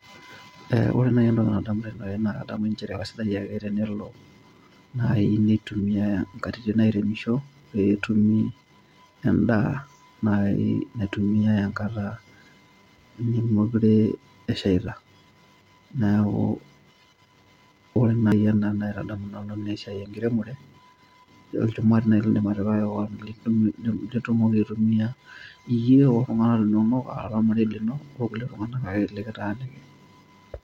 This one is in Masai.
Ore naaji entoki najo naa keisidai ake tenelo neitumiyai nkatitin airemisho pee etumi naaji endaa naitumiyai enkata nemeekure eshaita neeku ore naaji naitadamu nanu esia enkiremore naa olchumati naaji lindim atipikaki kewon naaji tenkata nitumoki aitumiya niret iltungana linono okulie ake likitaanikik.